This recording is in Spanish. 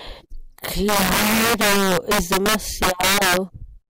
claro, es demasiado.